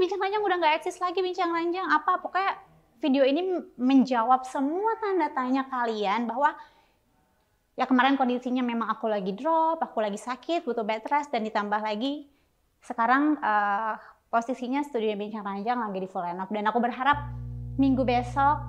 bincang ranjang udah nggak eksis lagi bincang ranjang apa pokoknya video ini menjawab semua tanda tanya kalian bahwa ya kemarin kondisinya memang aku lagi drop, aku lagi sakit, butuh bed rest, dan ditambah lagi sekarang uh, posisinya studio bincang ranjang lagi di full line up. Dan aku berharap minggu besok